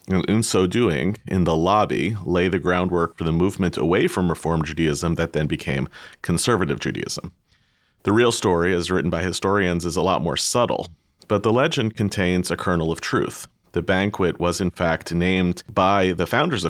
and in so doing, in the lobby, lay the groundwork for the movement away from Reform Judaism that then became conservative Judaism. The real story, as written by historians, is a lot more subtle. But the legend contains a kernel of truth. The banquet was, in fact, named by the founders of